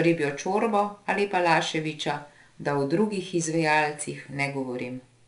Ribjo čorbo ali Balaševića, da o drugih izvajalcih ne govorim.